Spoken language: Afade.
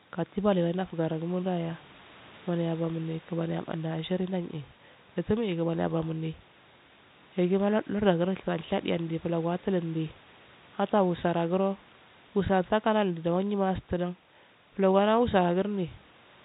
qa tiballe yagaranyada kimaniyande kimaniyaban asher gaide esummgubde agubanma egimadalagirshi sheryande bulagautunde atawusa raguro wusan sakolondi wagimastun bulawala salagudiye